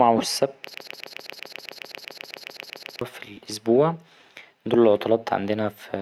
والسبت في الأسبوع دول العطلات عندنا فـ